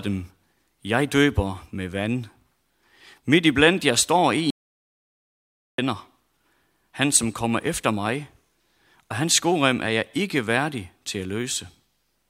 dem, jeg døber med vand. Midt i blandt jer står en, kender. Han, som kommer efter mig, og hans skorem er jeg ikke værdig til at løse.